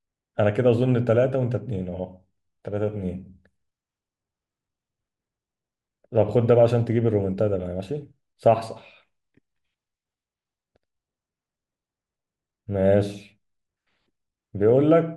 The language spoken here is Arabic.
انا كده اظن ثلاثه وانت اثنين اهو ثلاثه اثنين طب خد ده بقى عشان تجيب الرومنتادا بقى ماشي صح صح ماشي بيقول